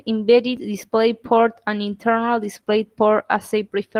Embedded DisplayPort and Internal DisplayPort as their preferred